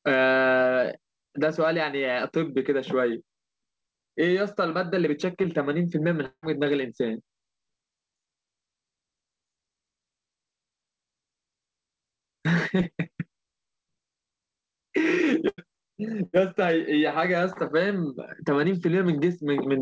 آه ده سؤال يعني طب كده شويه ايه يا اسطى الماده اللي بتشكل 80% من حجم دماغ الانسان؟ يا اسطى هي هي حاجه يا اسطى فاهم 80% من جسم من